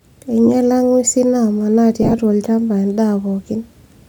Einyala ng'wesi naamanaa tiatu olchampa endaa pookin